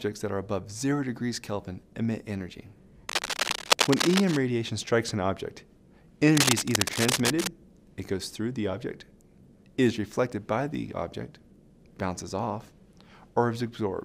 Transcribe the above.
that are above 0 degrees Kelvin emit energy. When EM radiation strikes an object, energy is either transmitted, it goes through the object, is reflected by the object, bounces off, or is absorbed,